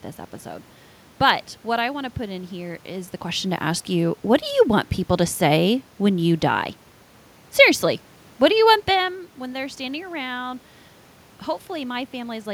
this episode. But what I want to put in here is the question to ask you what do you want people to say when you die? Seriously, what do you want them when they're standing around hopefully my family's like